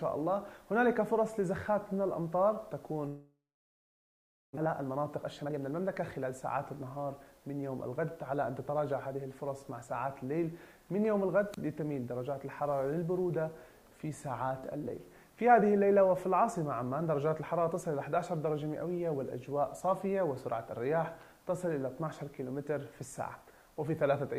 شاء الله هنالك فرص لزخات من الأمطار تكون على المناطق الشمالية من المملكة خلال ساعات النهار من يوم الغد على أن تتراجع هذه الفرص مع ساعات الليل من يوم الغد لتميل درجات الحرارة للبرودة في ساعات الليل في هذه الليلة وفي العاصمة عمان درجات الحرارة تصل إلى 11 درجة مئوية والأجواء صافية وسرعة الرياح تصل إلى 12 كيلومتر في الساعة وفي ثلاثة